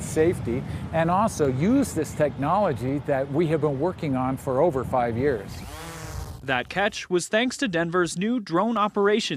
safety, and also use this technology that we have been working on for over five years. That catch was thanks to Denver's new drone operations